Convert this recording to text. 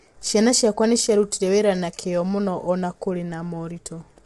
Ciana ciakwa nĩ ciarutire wĩra na kĩyo mũno o na kũrĩ na moritũ.